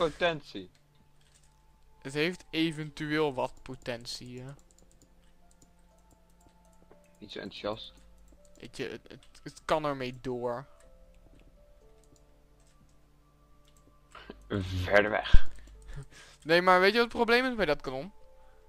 potentie. Het heeft eventueel wat potentie, ja. Niet zo enthousiast. Weet je, het, het, het kan ermee door. Verder weg. Nee, maar weet je wat het probleem is bij dat kanon?